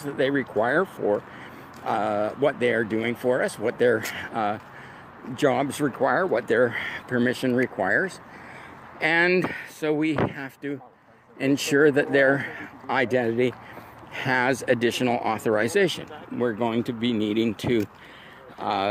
that they require for uh, what they are doing for us, what their uh, jobs require, what their permission requires. And so we have to ensure that their identity has additional authorization. We're going to be needing to uh,